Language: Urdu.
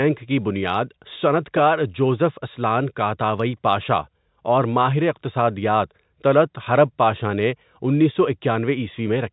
بینک کی بنیاد صنعت کار جوزف اسلان کاتاوئی پاشا اور ماہر اقتصادیات طلعت حرب پاشا نے انیسو اکانوےء میں